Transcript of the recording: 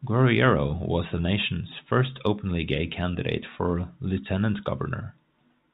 Guerriero was the nation's first openly gay candidate for lieutenant governor.